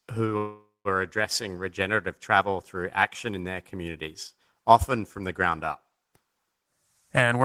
who are addressing regenerative travel through action in their communities, often from the ground up. And